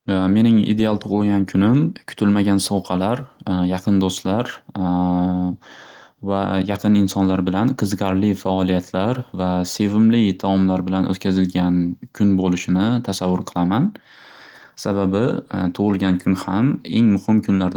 Mening ideal tug'ulgan kunim kutilmagan sovg'alar yaqin do'stlar va yaqin insonlar bilan qiziqarli faoliyatlar va sevimli taomlar bilan o'tkazilgan kun bo'lishini tasavvur qilaman. Sababi tug'ulgan kun ham eng muxim kunlardan